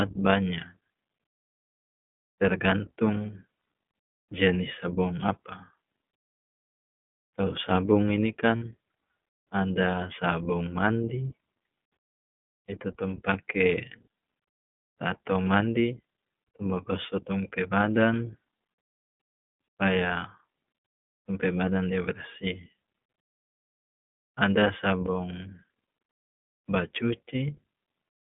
banya tergantung jenis sabong apa kalu sabong ini kan ada sabong mandi itu tong pake la tong mandi tong bagoso tong pe badan supaya tong badan dia bersih ada sabong bacuci